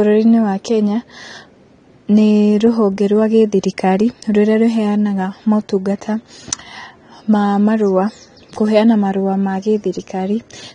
bũrũrinĩ wa Kenya nĩ rũhonge rwa gĩthirikari rũrĩa rũheanaga motungata ma marũa, kũheana marũa ma gĩthirikari